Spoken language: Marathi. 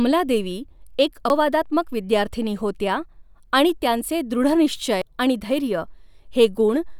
कमलादेवी एक अपवादात्मक विद्यार्थिनी होत्या आणि त्यांचे दृढनिश्चय आणि धैर्य हे गुण